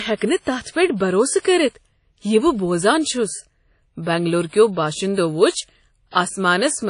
ہٮ۪کہٕ نہٕ تتھ پیٹھ بروسہٕ كرِتھ یہِ بہٕ بوزان چھُس! بنگلور كیو باشندو وُچھ آسمانس